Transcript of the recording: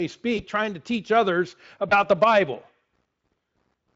speak, trying to teach others about the Bible.